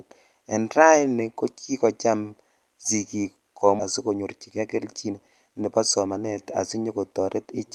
en raini ko kikocham sikik komut asikonyorchijei kelchin nebo somanet asinyo nyokotoret